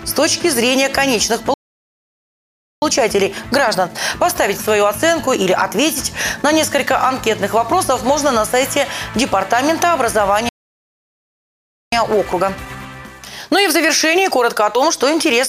с точки зрения конечных получателей – граждан. Поставить свою оценку или ответить на несколько анкетных вопросов можно на сайте Департамента образования образования округа. Ну и в завершении коротко о том, что интересного